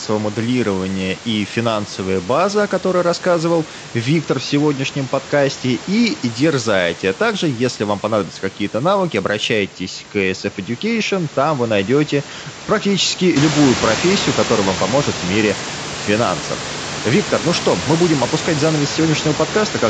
моделирования и финансовой базы, о которой рассказывал Виктор в сегодняшнем подкасте, и дерзайте. А также, если вам понадобятся какие-то навыки, обращайтесь к SF Education, там вы найдете практически любую профессию, которая вам поможет в мире финансов. Виктор, ну что, мы будем опускать занавес сегодняшнего подкаста, как